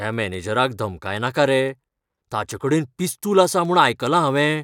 त्या मॅनेजराक धमकायनाका रे. ताचेकडेन पिस्तूल आसा म्हूण आयकलां हावें.